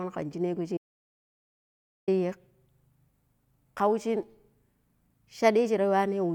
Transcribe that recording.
kan jinego chingi sheyak kaugi sheedi shir yuwani wa